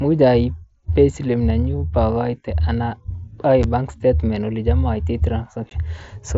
anan aiip payslip ipokoite anan aiip bank statement olecham aiyaitoi transfer